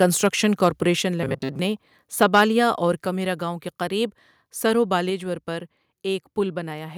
construction corporation limited نے سبالیا اور کمیرا گاؤں کے قریب سروبالیجور پر ایک پل بنایا